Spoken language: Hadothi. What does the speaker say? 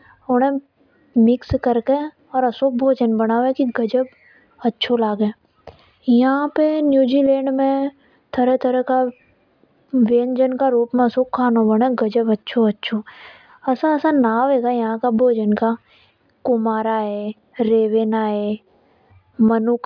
उन्हें मिक्स करके असो भोजन बनावे जो गजब अच्छों लगे। यहां का भोजन का नाम कुमारा, रेवे ना, मनुका